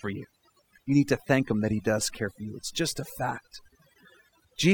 for you. You need to thank Him that He does care for you. It's just a fact.